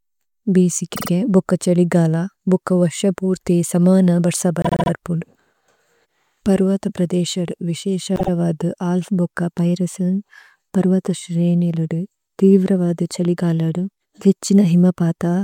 ബിസിഗേ ബുക ഛദിഗല ബുക വസ്യപുര്ഥി സമന ബര്സ ബര്പുനു। പരുവത പ്രദേശദു വിസേസവദു അല്ഫ് ബുക പൈരേസുമ്, പരുവത സ്രേനിലദു തേലിവ്രവദു ഛദിഗലദു രിത്സിന ഹിമപത